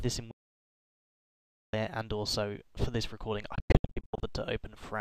this in it, and also for this recording, I couldn't be bothered to open